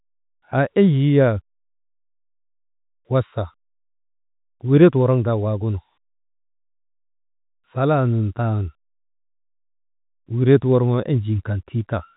haa enjii yak wasa wiret woroŋdaa waagunu, salaa nun taanu wiret worŋoo enjii kan tii tan,